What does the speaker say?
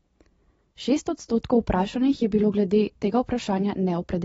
Šest odstotkov vprašanih je bilo glede tega vprašanja